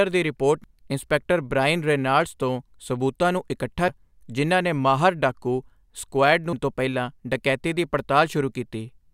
ਦੀ report inspector Brian Reynolds ਤੋਂ ਸਬੂਤਾਂ ਨੂੰ ਇਕੱਠਾ ਜਿਨ੍ਹਾਂ ਨੇ ਮਾਹਰ ਡਾਕੂ ਸਕੁਐਡ ਨੂੰ ਤੋਂ ਪਹਿਲਾਂ ਡਕੈਤੀ ਦੀ ਪੜਤਾਲ ਸ਼ੁਰੂ ਕੀਤੀ ਸੀ।